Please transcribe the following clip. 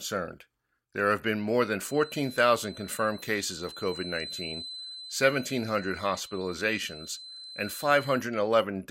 concerned. There have been more than 14,000 confirmed cases of COVID 19, 1,700 hospitalizations, and 511